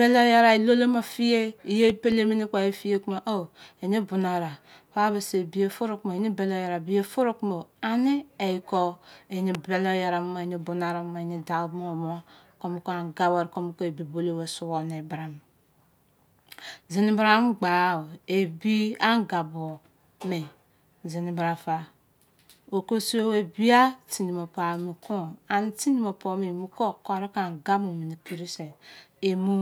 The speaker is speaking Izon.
bele erave lolomọ wẹri fiye i ye pele mini kpo e fiye kụmọ o! Eni belearau pa bese bie furu kumo pa be eni bedearau bie furu kumo. Ani ekọ eni bele arau mọ eni bena arau ma, eni dau mo anga wẹri komu kon ebi bolou bọ suo de bra me. Zini bra amọ gba gba o. Ebi anga buo me zini bra fa okosowei bia tini mo pa amo kon. Ani tini mo pon mo emo ko koro ko anga mu mini kiri se emu